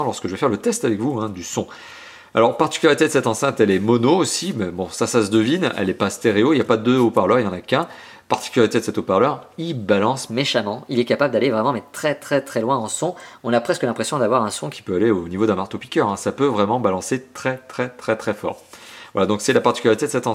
lorsque je vais faire le test avec vous hein, du son. Alors, particularité de cette enceinte, elle est mono aussi, mais bon, ça, ça se devine. Elle n'est pas stéréo, il n'y a pas de deux haut-parleurs, il n'y en a qu'un tête de cet haut-parleur, il balance méchamment. Il est capable d'aller vraiment mais très très très loin en son. On a presque l'impression d'avoir un son qui peut aller au niveau d'un marteau-piqueur. Hein. Ça peut vraiment balancer très très très très fort. Voilà, donc c'est la particularité de cette